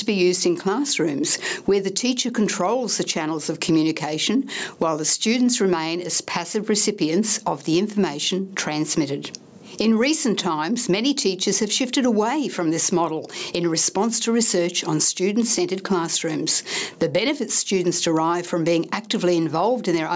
to be used in classrooms where the teacher controls the channels of communication while the students remain as passive recipients of the information transmitted. In recent times, many teachers have shifted away from this model in response to research on student centred classrooms. The benefits students derive from being actively involved in their